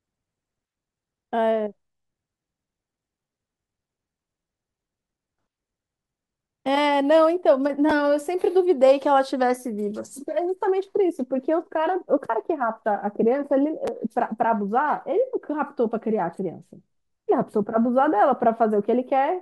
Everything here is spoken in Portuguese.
É, é, não, então, mas, não, eu sempre duvidei que ela estivesse viva. É justamente por isso, porque os cara, o cara que rapta a criança, ele, eh, pra, pra abusar, ele não raptou pra criar a criança. Ele raptou pra abusar dela, pra fazer o que ele quer